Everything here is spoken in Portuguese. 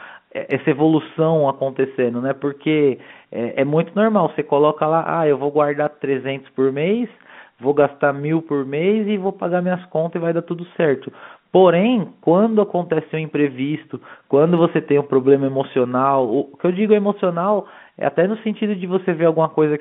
eh, essa evolução acontecendo, né? Porque é, é muito normal, você coloca lá, ah, eu vou guardar 300 por mês, vou gastar mil por mês e vou pagar minhas contas e vai dar tudo certo. Porém, quando acontece um imprevisto, quando você tem um problema emocional, o o que eu digo emocional é até no sentido de você ver alguma coisa que